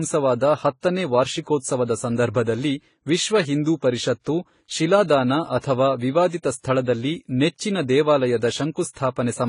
ಧ್ವಂಸವಾದ ಹತ್ತನೇ ವಾರ್ಷಿಕೋತ್ಸವದ ಸಂದರ್ಭದಲ್ಲಿ ವಿಶ್ವ ಹಿಂದೂ ಪರಿಷತ್ತು, ಶಿಲಾ ದಾನ ಅಥವಾ ವಿವಾದಿತ ಸ್ಥಳದಲ್ಲಿ ನೆಚ್ಚಿನ ದೇವಾಲಯದ ಶಂಕುಸ್ಥಾಪನೆ